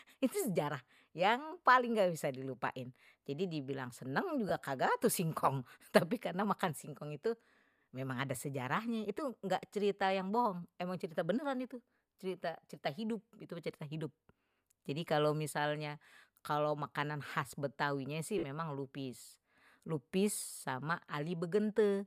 sejarah yang paling enggak bisa dilupain jadi dibilang senang juga kagak atau singkong tapi karena makan singkong itu memang ada sejarahnya itu enggak cerita yang bohong emang cerita beneran itu cerita hidup, itu cerita hidup jadi kalau misalnya kalau makanan khas betawinya sih memang lupis lupis sama aliyebegente,